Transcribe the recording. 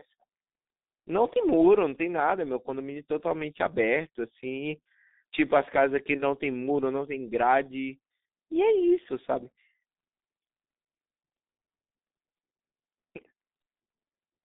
é seu. Não tem muro, não tem nada, meu condomínio é totalmente aberto, assim. Tipo, as casas que não tem muro, não tem grade. E é isso, sabe?